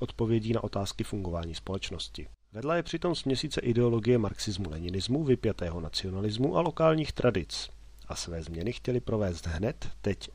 odpovědí na otázky fungování společnosti. Vedla je přitom směsice ideologie marxismu-leninismu, vypjatého nacionalismu a lokálních tradic. A své změny chtěli provést hned, teď